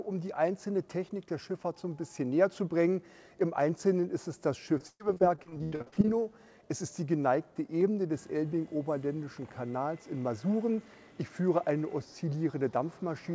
um die einzelne Technik der Schifffahrt so ein bisschen näher zu bringen. Im Einzelnen ist es das Schiffshebewerk in Niederfino, es ist die geneigte Ebene des Elbing-Oberländischen Kanals in Masuren. Ich führe eine oszillierende Dampfmaschine